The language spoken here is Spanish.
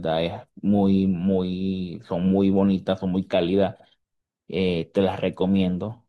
verdad es muy, muy, son muy bonitas, son muy cálidas. eh, te las recomiendo.